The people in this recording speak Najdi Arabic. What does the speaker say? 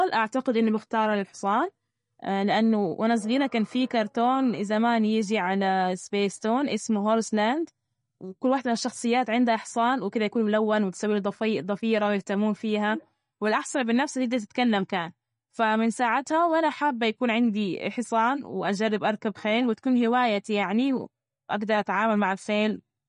أعتقد إني بختاره، الحصان، لأنه وأنا صغيره كان في كرتون زمان يجي على سبيستون إسمه هولس لاند، وكل وحدة من الشخصيات عندها حصان وكده يكون ملون وتسوله ضف- ضفيرة ويهتمون فيها، والأحسن بالنفس إللي بدها تتكلم كان ف من ساعتها وأنا حابة يكون عندي حصان وأجرب أركب خيل وتكون هوايتي يعني، و وأجدر أتعامل مع الخيل